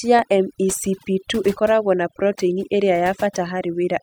ya MECP2 ĩkoragwo na proteini ĩrĩa ya bata harĩ wĩra